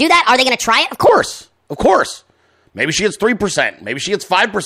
do that? Are they going to try it? Of course. Of course. Maybe she gets 3%. Maybe she gets 5%,